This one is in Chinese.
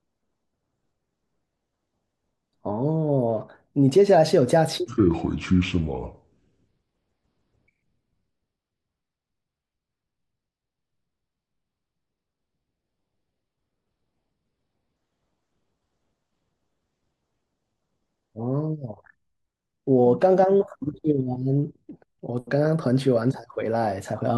哦，你接下来是有假期可以回去是吗？哦，我刚刚团聚完，我刚刚团聚完才回来，才回